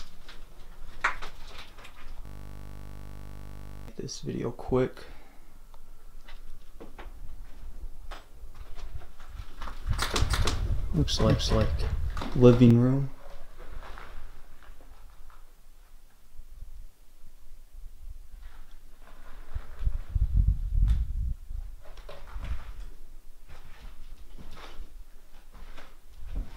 make this video quick. looks like living room.